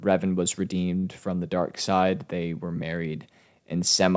Revan was redeemed from the dark side, they were married in semi